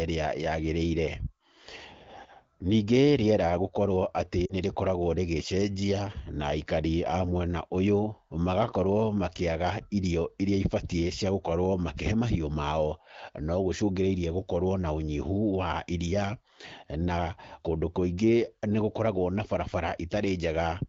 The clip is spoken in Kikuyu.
ĩrĩa yagĩrĩire. Ningĩ rĩera gũkorwo atĩ nĩ rĩkoragwo rĩgĩcenjia, na aikari a mwena ũyũ, magakorwo makĩaga irio irĩa ibatiĩ cia gũkorwo makĩhe mahiũ mao, no gũcũngĩrĩirie gũkorwo na ũnyihu wa iria. Na kũndũ kũingĩ nĩ gũkoragwo na barabara itarĩ njega,